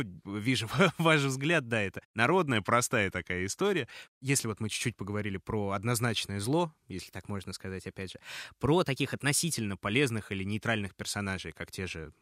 вижу ваш взгляд, да, это народная, простая такая история. Если вот мы чуть-чуть поговорили про однозначное зло, если так можно сказать, опять же, про таких относительно полезных или нейтральных персонажей, как те же